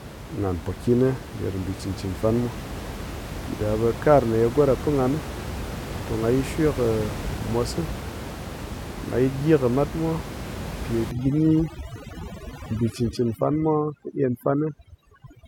nghan po kyin ni ner kɨ bi chɨn chɨn fana mwa pi ɗa ɓe kar ye goɗa pin nghan ni te ngha yit shwe mos si, ngha yit gyi kɨ mat mwa pi gyi ni bi chɨn chɨn fan mwa kɨ gyen fan